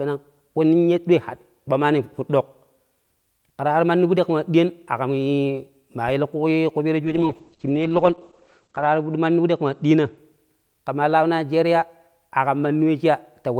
peneng ku minyai kpomaani foddok kera waro manni fudi. Maa elegkui kupiira shoojemom shi minu illukoh kera waro manni fudi ken mwa diina, ke maa laan Najeriya amma manni we shira